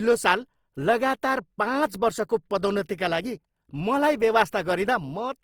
साल लगातार पाँच वर्षको पदोन्नतिका लागि मलाई बेवास्ता गरिँदा म